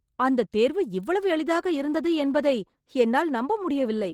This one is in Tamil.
அந்தத் தேர்வு இவ்வளவு எளிதாக இருந்தது என்பதை என்னால் நம்ப முடியவில்லை!